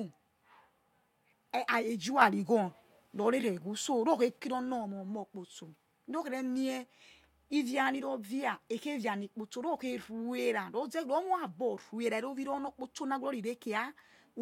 eh yi arigbor ri re re egwu so ri row khe ki ri or nor moi omo okpotso ri or khe re mie ivia ni ror viia eke via nikpotso rior khe rue ra ruze khi or muhabior ruera ra ri owi ror naw weh ri or ri rekhia who